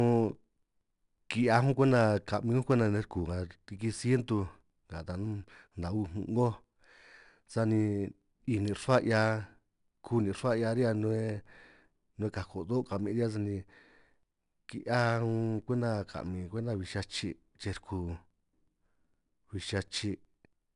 un ki'hiaj únj kwenta ka'min únj kwenta ne' ruku nga riki sientu nga nda uj 'ngoj sani 'i nin' rruhua 'hia kuu nin' rruhua 'hia ri'hia ni nu'hue nu'hue kako' tu'huo ka'min 'hia sani ki'hia unj kwenta kamin kwenta bij xia chi' chrej ruku. Bij xia chi',